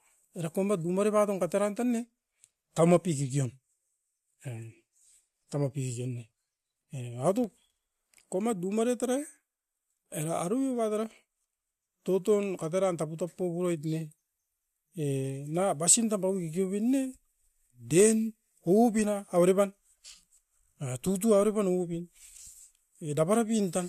era komat bumaribaton kateran tan ne, taumapi kikion. E taumapi kikion ne, era watuk komat bumare terai, era arui watara toutoun kateran taputop pouuroit ne e nanga basin tam pau kikiobin ne dein upina avere pan, era tutou avere pan owopin e dapara pin tan